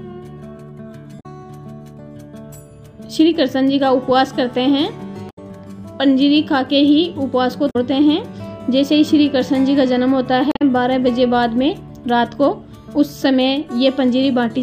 श्री कृष्ण जी का उपवास करते हैं पंजीरी खा के ही उपवास को तोड़ते हैं जैसे ही श्री कृष्ण जी का जन्म होता बारह बजे बाद में रात को उस समय ये पंजीरी बांटी